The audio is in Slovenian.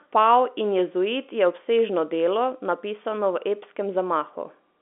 pav in jezuit je obsežno delo, napisano v epskem zamahu.